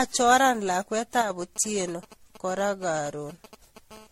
Kachora lakwetab Otieno kora karon